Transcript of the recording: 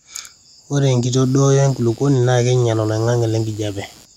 ore enkitodoyo enkulukuoni naa keinyal oloingangi le nkijape